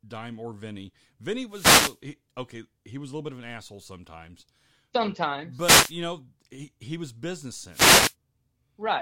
Dime or Vinny. Vinny was you know he, okay, he was a little bit of an asshole sometimes. Sometimes, but you know he, he was business sense. Right,